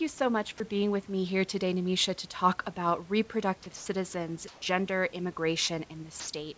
you so much for being with me here today, Nimisha, to talk about reproductive citizens, gender, immigration in the state